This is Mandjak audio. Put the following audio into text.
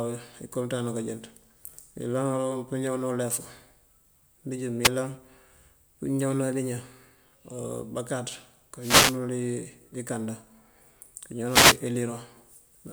inko mëënţíyun káanjëënţ. Ayëlan pëëñaw ulef, uníj mëëyëlan pëëñawëná wël iñan. Bákáaţ káñawëná uwul inkandá, pëëñawël iliroŋ